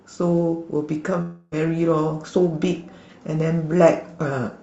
so will become scary lor so big and then black uh